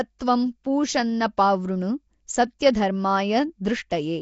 ತತ್ತ್ವಂ ಪೂಷನ್ನಪಾವೃಣು ಸತ್ಯಧರ್ಮಾಯ ದ್ರೃಷ್ಟಯೇ।